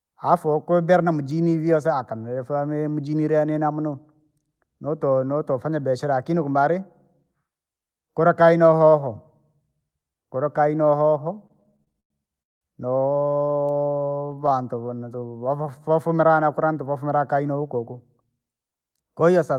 afu ukubela na mujini viosa akamrefu yamimi mjini lea nina amuno. noto notofanya biashara lakini kumbali, kula kai nohoho, kula kai nohoho! Voo- vantu vana tuku vava vafumila nakula ndu vafumila kai noukohuko. Kwahiyo